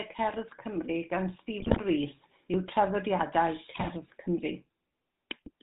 cerdd Cymru gan Stephen Rees yw Traddodiadau Cerdd Cymru.